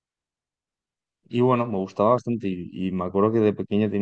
y bueno, me gustaba bastante. Y, y me acuerdo que de pequeño tenía